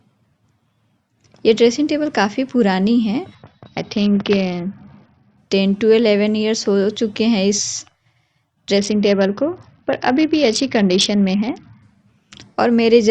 ये dressing table काफ़ी पुरानी है I think ten to eleven years हो चुके हैं इस ड्रेसिंग टेबल को पर अभी भी अच्छी कंडीशन में है और मेरे